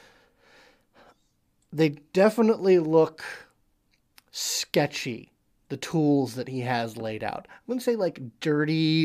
they definitely look sketchy the tools that he has laid out i wouldn't say like dirty